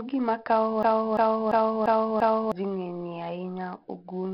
gima kawowa ji ng'enyie ahinya ogundho.